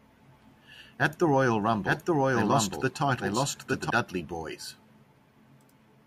At the Royal Rumble, they lost the titles to the Dudley Boyz.